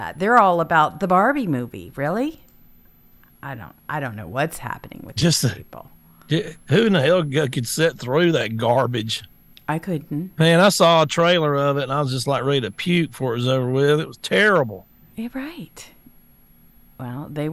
that. They're all about the Barbie movie, really? I don't I don't know what's happening with just people. Who in the hell could sit through that garbage? I couldn't. Man, I saw a trailer of it and I was just like ready to puke before it was over with. It was terrible. You're right. Well, they